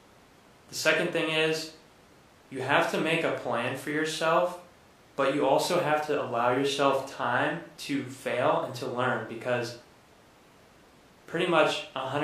the second thing is you have to make a plan for yourself, but you also have to allow yourself time to fail and to learn because pretty much